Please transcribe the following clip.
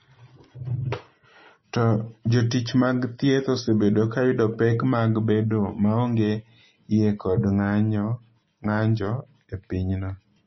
To jotich mag thieth osebedo ka yudo pek mag bedo maonge yie kod ng’anjo e pinyno.